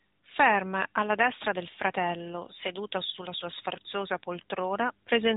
Ferm, alla destra del fratello, seduto sulla sua sfarzosa poltrona, presenziò